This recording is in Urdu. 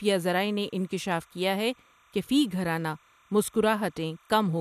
ذرائع نے انکشاف کیا ہے کہ فی گھرا نہ مسکرا ہٹیں کم ہو